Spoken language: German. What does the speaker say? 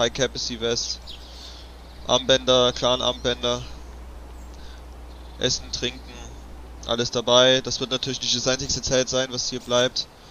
High Capacity West, Armbänder, Clan Armbänder, Essen, Trinken, alles dabei. Das wird natürlich nicht das einzigste Zelt sein, was hier bleibt.